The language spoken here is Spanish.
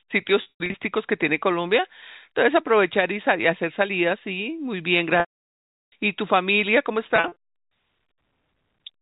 sitios turísticos que tiene Colombia. Entonces aprovechar y, sa- y hacer salidas, sí, muy bien, gracias ¿Y tu familia cómo está?